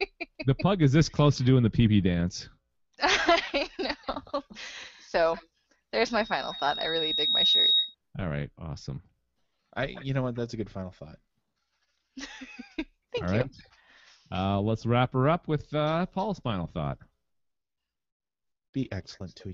the pug is this close to doing the pee pee dance. I know. So, there's my final thought. I really dig my shirt. All right, awesome. I, you know what? That's a good final thought. Thank All you. Right. Uh, let's wrap her up with uh, Paul's final thought. Be excellent to